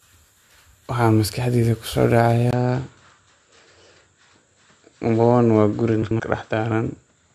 Waxa maskaxdeyda kusodacaya Number one waa guuri nal kadah daraan,